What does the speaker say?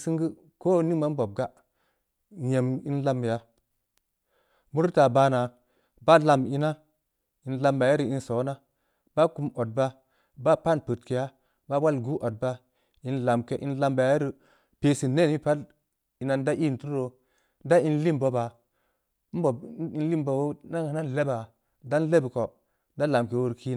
sen geu, koo in maa nbob gaa, nyem in lambeya. meuri taa baa naa, baa lamm inaa. in lam beya ye rii in sona, baa kum odba. baa pan peudkeya, baa waln guu odba, in lam be ya ye rii, pii seun neh nii pat, ina nda yin tuu ruu roo. nda inliin bobaa, nbob. nda ran keun lebaa, dan lebeu geu, nda lanmke oo rii kii